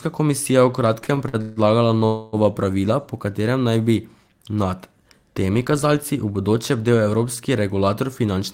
komisija v kratkem predlagala nova pravila, po katerem naj bi nad temi kazalci v bodoče bdel evropski regulator finančnega